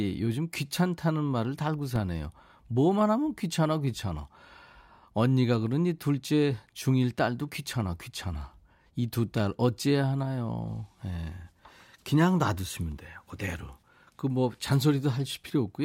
요즘 귀찮다는 말을 달고 사네요. 뭐만 하면 귀찮아, 귀찮아. 언니가 그러니 둘째, 중1 딸도 귀찮아, 귀찮아. 이 두 딸 어찌해야 하나요? 예. 네. 그냥 놔두시면 돼요. 그대로. 그 뭐 잔소리도 하실 필요 없고요.